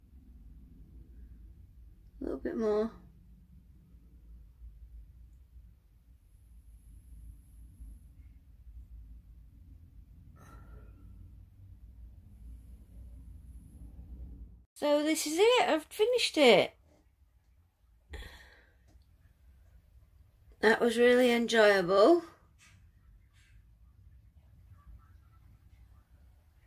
a little bit more. So this is it, I've finished it. That was really enjoyable.